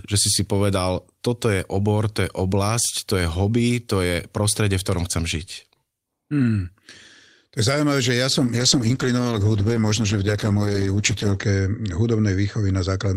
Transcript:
že si si povedal, toto je obor, to je oblasť, to je hobby, to je prostredie, v ktorom chcem žiť. Hmm. To je zaujímavé, že ja som, ja som inklinoval k hudbe, možno, že vďaka mojej učiteľke hudobnej výchovy na základnej